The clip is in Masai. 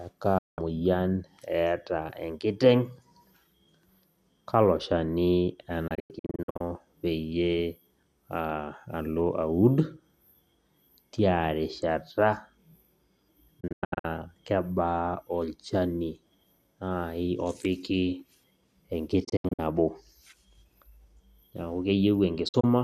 kaamoyian eeta enkitenk',kalo shani enarikino peyie aa alo aud, tiarishata naa kebaa olchani naai opiki enkitenk' nabo. Neeku keyieu enkisuma